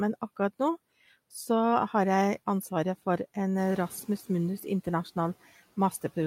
men akkurat nå så har jeg ansvaret for en Erasmus Mundus internasjonal masterprogram.